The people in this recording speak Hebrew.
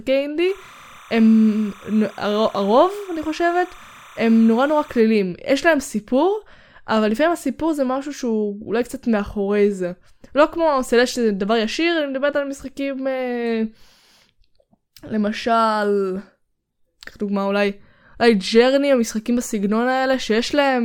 אינדי, הם, הרוב, אני חושבת, הם נורא נורא כלילים. יש להם סיפור, אבל לפעמים הסיפור זה משהו שהוא אולי קצת מאחורי זה. לא כמו סלש זה דבר ישיר, אני מדברת על משחקים, אה, למשל, קח דוגמה אולי, אולי ג'רני, המשחקים בסגנון האלה, שיש להם